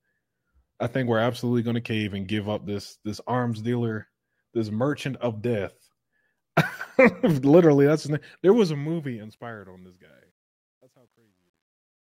I think we're absolutely gonna cave and give up this this arms dealer, this merchant of death Literally, that's there was a movie inspired on this guy. That's how crazy it is.